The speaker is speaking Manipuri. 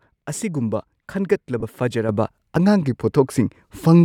ꯑꯁꯤꯒꯨꯝꯕ ꯈꯟꯒꯠꯂꯕ ꯐꯖꯔꯕ ꯑꯉꯥꯡꯒꯤ ꯄꯣꯠꯊꯣꯛꯁꯤꯡ ꯐꯪꯒꯅꯤ